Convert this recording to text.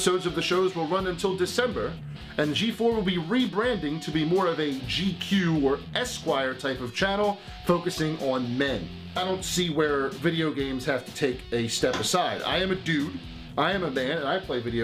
episodes of the shows will run until December, and G4 will be rebranding to be more of a GQ or Esquire type of channel, focusing on men. I don't see where video games have to take a step aside. I am a dude, I am a man and I play video